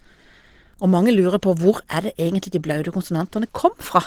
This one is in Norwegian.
Hvor er det egentlig de blaute konsonantene kom fra?